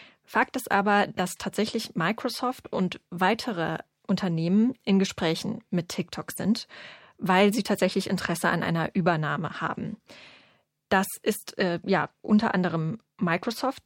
Fakt ist aber, dass tatsächlich Microsoft und weitere Unternehmen in Gesprächen mit TikTok sind, weil sie tatsächlich Interesse an einer Übernahme haben. Das ist äh, ja unter anderem Microsoft,